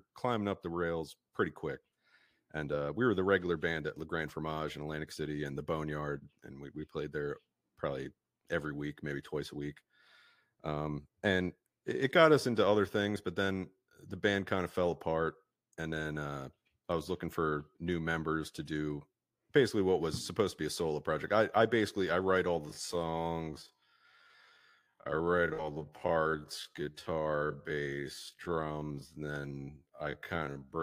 climbing up the rails pretty quick. And uh, we were the regular band at Le Grand Fromage in Atlantic City and the Boneyard, and we we played there probably every week, maybe twice a week. Um, and it got us into other things, but then the band kind of fell apart. And then uh, I was looking for new members to do basically what was supposed to be a solo project. I, I basically I write all the songs I write all the parts, guitar, bass, drums, and then I kind of